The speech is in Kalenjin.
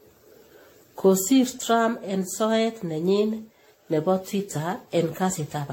kosir Trump en soet nenyin nebo Twitter en kasitab